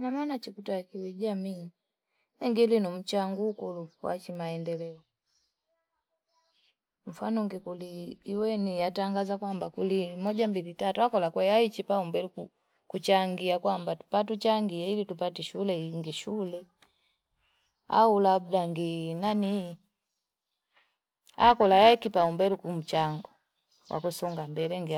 Namaona chikutakiyi jamii. Engilino mchangu kulu wajimae ndereo. Mfano nge kundi iwe ni atangaza kwa mba kulie. Mmoja mbili tatu wakola kwa yae chipa umberu kuchangia. Kwa mba tupatu changia, ili tupatu shule, ingi shule. Au labda ngi nani. Wakola yae kipa umberu kumchango. Wakosonga mbere, ngia